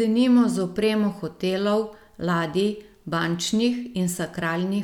denimo z opremo hotelov, ladij, bančnih in sakralnih